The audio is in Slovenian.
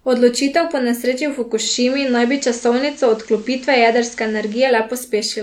Odločitev po nesreči v Fukušimi naj bi časovnico odklopitve jedrske energije le pospešila.